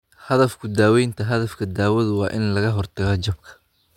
Hadafka daawaynta Hadafka daawadu waa in laga hortago jabka.